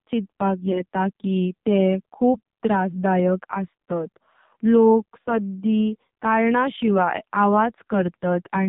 चित्पक येता की ते खूप त्रासदायक असतात, लोक साडी करणा शिवाय आवाज करतात